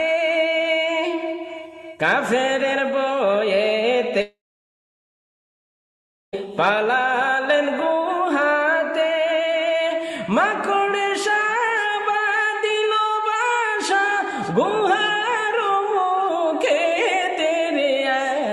কাফেরের বয়েতে পালা